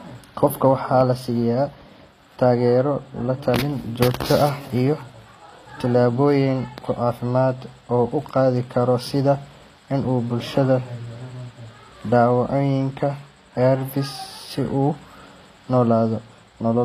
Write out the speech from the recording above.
qofka waxaa la siiyaa taageero, la-talin joogto ah, iyo tillaabooyin caafimaad oo uu qaadi karo sida in uu bilaabo daawooyinka ARVs si uu u noolaado nolol